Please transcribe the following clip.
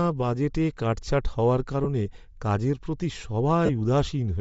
বাজেটে কাটছাঁট হওয়ার কারণে কাজের প্রতি সবাই উদাসীন